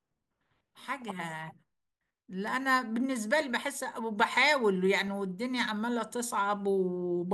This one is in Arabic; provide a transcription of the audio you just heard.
حاجة لا انا بالنسبه لي بحس وبحاول يعني والدنيا عماله تصعب وبرضه